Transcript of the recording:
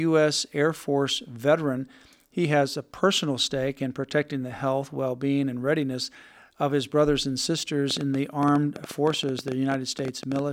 U.S. Air Force veteran. He has a personal stake in protecting the health, well being, and readiness of his brothers and sisters in the armed forces, the United States